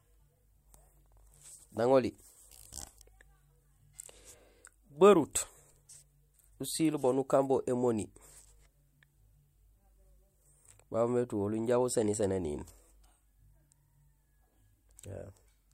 nang oli: barut usiil bo nukan bo émoni babu mé tout oli inja muséniséén éniin éém,